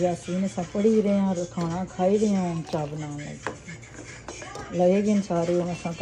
फिर ने सब पढ़ी रहे हैं और खाना खाई रहे हैं चाह बना लगे इन सारे हम असा